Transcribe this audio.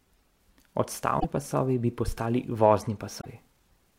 Odstavni pasovi bi postali vozni pasovi.